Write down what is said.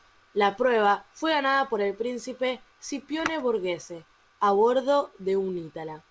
La prueba fue ganada por el príncipe Scipione Borghese a bordo de un Itala.